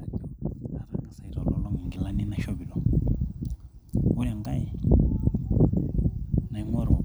katang'asa aitolong' inkilani naishopito. ore enkae naing'oru